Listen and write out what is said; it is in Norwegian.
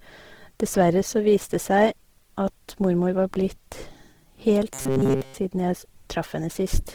Dessverre så viste det seg at mormor var blitt helt senil siden jeg s traff henne sist.